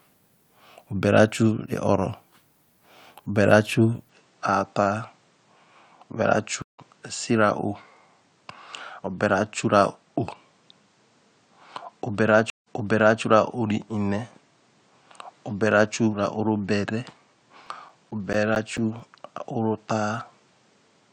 bere a Chuu rēe Ō-rō bere a Chuu rēe aā-ttaā bere a Chuu ree Sīe ra Ō bere a Chuu-ree ā-ō bere a Chuu-rēe ā-ō re nn̄e bere a Chuu-rēe ā-ō re be-re bere a Chuu-rēe ā-ō re ttāa